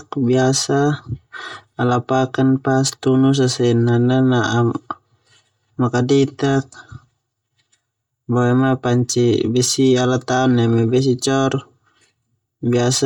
biasa ala paken pas tunu sesena nana'ak makaditak. Panvi besi ala taon neme besi cor biasa